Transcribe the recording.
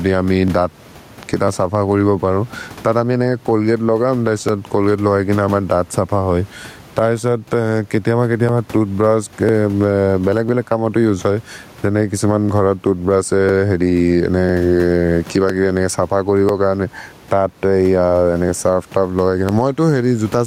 दि अम्मि दत् के त सफ कोरिबम् परो। तत् अम्मे नेके चोल्गते लगम् तैसत् चोल्गते लगय् के न अमर् दत् सफ होइ तैसत् केति अम केति अम तूथ्ब्रुश् के बेलक्-बेलक् कमतो उसे होइ। जने के सेमन् घरर् तूथ्ब्रुश् एरि ने कि बगि नेके सफ कोरिबम् कर्ने तत् एरि अर् ने सोफ्त्-तोउघ् लगय् के मोइ तु हेरि जुत